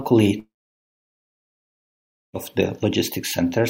calculated of the logistics centers,